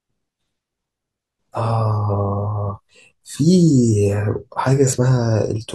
آه في حاجة اسمها